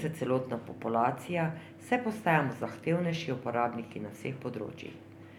se celotna populacija, saj postajamo zahtevnejši uporabniki na vseh področjih.